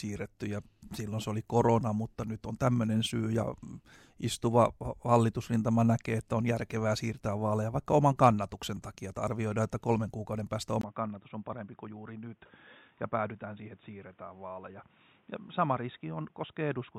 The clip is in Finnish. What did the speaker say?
siirretty ja silloin se oli korona, mutta nyt on tämmöinen syy ja istuva hallitusrintama näkee, että on järkevää siirtää vaaleja vaikka oman kannatuksen takia, että arvioidaan, että kolmen kuukauden päästä oma kannatus on parempi kuin juuri nyt ja päädytään siihen, että siirretään vaaleja. Ja sama riski on, koskee